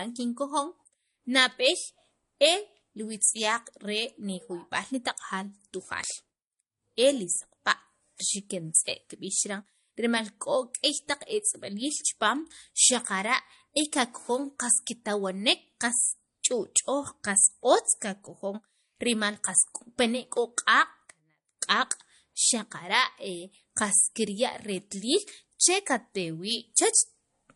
kinkojon nab'eey e li wutz'yaq re ni juyb'al taq'jal Tujaal e li saq pa't xiken tz'e' kib'ix chiran rimal chiran k'o k'ey taq etz'b'aliil chipaam xaqara' qas kitawnek qas ch'u'ch'oj qas otz kakojon rimal qast pina' k'o q'a' qana't q'a' xaqara' qas kirya' retiliil che katpe wii' chech